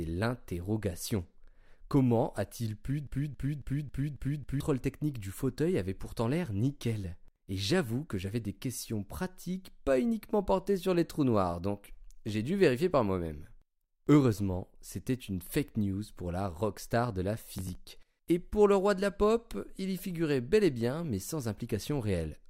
l'interrogation. Comment a-t-il pu contrôle technique du fauteuil avait pourtant l'air nickel. Et j'avoue que j'avais des questions pratiques pas uniquement portées sur les trous noirs, donc j'ai dû vérifier par moi-même. Heureusement, c'était une fake news pour la rockstar de la physique. Et pour le roi de la pop, il y figurait bel et bien, mais sans implication réelle.